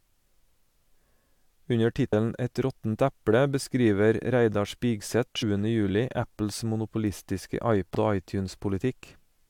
Under tittelen "Et råttent eple" beskriver Reidar Spigseth 7. juli Apples monopolistiske iPod- og iTunes-politikk.